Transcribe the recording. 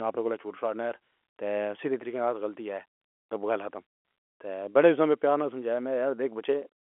چُھٹ۔ سادھ نے سیدھے طریقے نال غلطی ہے تاں بگاݪاں تے پڑے۔ ہیں پیار نہ سمجھائیں یار۔ دیکھ بچے